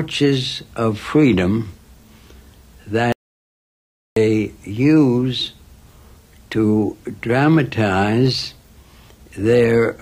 torches of freedom that they use to dramatize their